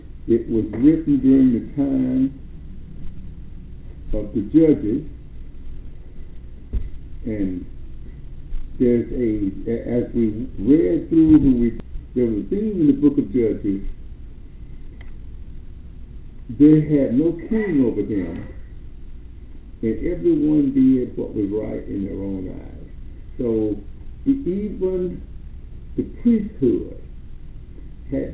It was written during the time of the judges, and there's a as we read through when we did there was a theme in the book of Judges. They had no king over them, and everyone did what was right in their own eyes. So even the priesthood had